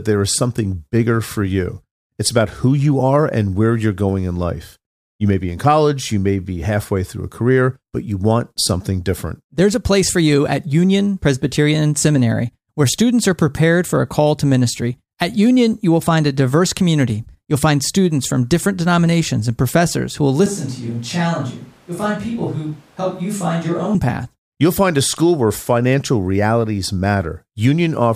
there is something bigger for you. It's about who you are and where you're going in life. You may be in college, you may be halfway through a career, but you want something different. There's a place for you at Union Presbyterian Seminary where students are prepared for a call to ministry. At Union, you will find a diverse community. You'll find students from different denominations and professors who will listen to you and challenge you. You'll find people who help you find your own path. You'll find a school where financial realities matter. Union